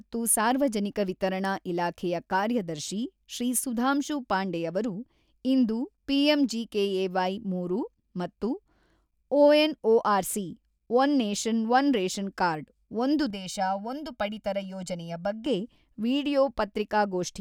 ಮತ್ತು ಸಾರ್ವಜನಿಕ ವಿತರಣಾ ಇಲಾಖೆಯ ಕಾರ್ಯದರ್ಶಿ ಶ್ರೀ ಸುಧಾಂಶು ಪಾಂಡೆಯವರು ಇಂದು ಪಿಎಂಜಿಕೆಎವೈ ಮೂರು ಮತ್ತು ONOR C one nation one ration card ಒಂದು ದೇಶ ಒಂದು ಪಡಿತರ ಯೋಜನೆಯ ಬಗ್ಗೆ ವಿಡಿಯೋ ಪತ್ರಿಕಾಗೋಷ್ಠಿಯಲ್ಲಿ